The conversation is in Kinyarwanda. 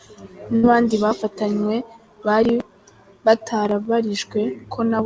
N’abandi bafatanywe nwe bari bitabarijwe ko nabo